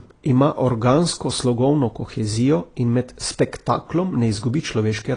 ima organsko slogovno kohezijo in med spektaklom ne izgubi človeške